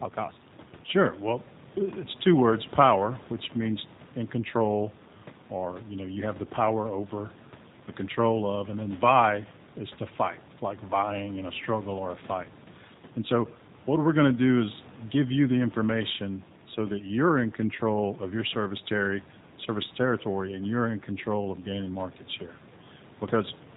podcast? Sure. Well, it's two words: power, which means in control, or you know, you have the power over, the control of, and then vie is to fight, like vying in a struggle or a fight. And so, what we're going to do is give you the information so that you're in control of your service, territory, service territory and you're in control of gaining market share because